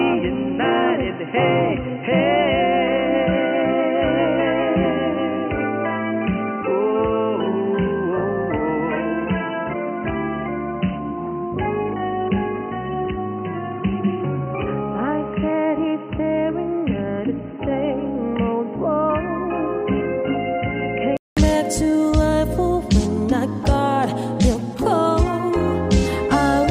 reunited. Hey.